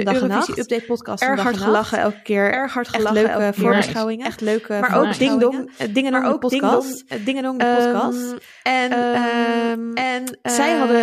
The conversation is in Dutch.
de Eurovisie Update podcast van dag en nacht. Erg hard gelachen elke keer. Echt leuke voorbeschouwingen. Maar ook Ding Dong, eh, Ding Dong de podcast. Ehm, en ehm,